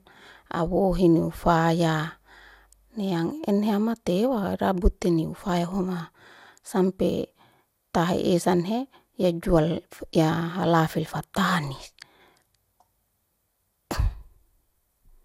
awuhuni ufaya. Niang anehamte tewa rabutene ufaya homa sampe tahesan he, ya jual ya halafel fatanik.